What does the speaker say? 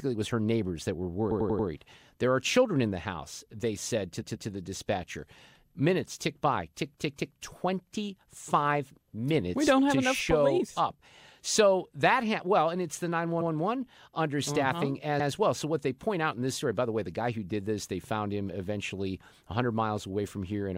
it was her neighbors that were worried. There are children in the house, they said to the dispatcher. Minutes tick by, tick tick tick. Twenty five minutes. We don't have to enough show police. up. So that ha- well, and it's the 911 mm-hmm. understaffing uh-huh. as well. So what they point out in this story, by the way, the guy who did this, they found him eventually 100 miles away from here in